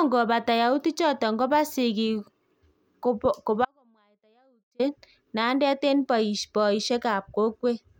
Yekongobata yautik choton koba sigiik nandet en boisiek ab kokwet